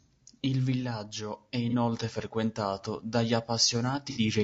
Il villaggio è inoltre frequentato dagli appassionati di